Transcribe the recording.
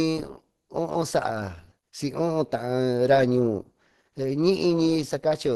oho san o hotarra ñuú ñiyñi sacachiyo